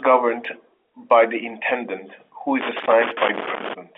governed by the intendant, who is assigned by the president.